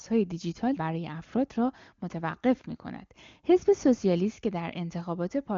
دیجیتال برای افراد را متوقف می کند. حزب سوسیالیست که در انتخابات